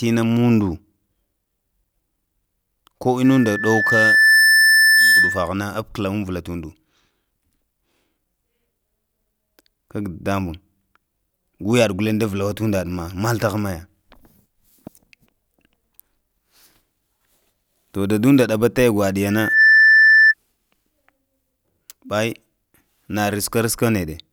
tina mudu, ko ina nunda ɗowka un gudufah nā apkala unvla ta undu gag dadamung guyah galen davula udaɗa mal tahn maya to daduɗa ɗabaw taya gwaɗ yā nā ɓai na ruska rusk ruska nede